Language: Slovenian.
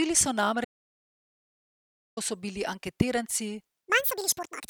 so namreč, ko so bili anketiranci, manj so bili športno